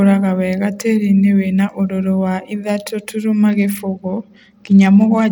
cikũraga wega tĩrinĩ wĩna ũrũrũ wa ithatũ turuma gĩbũgũ nginya mũgwanja